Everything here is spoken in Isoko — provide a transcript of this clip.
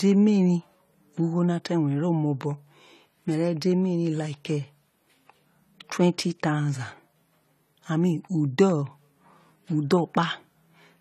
mere de experi like e̱ #20. 000 amin udho kpa